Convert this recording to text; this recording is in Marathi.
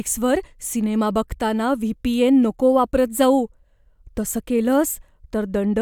सिनेमा बघताना व्ही.पी.एन. नको वापरत जाऊ. तसं केलंस तर दंड